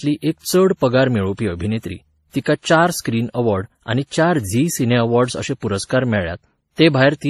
एक चड पगार मेळोवपी अभिनेत्री, तिका चार स्क्रीन ऍवॉर्ड आनी चार झी सिने ऍवॉर्ड्स अशे पुरस्कार मेळ्ळ्यात, ते भायर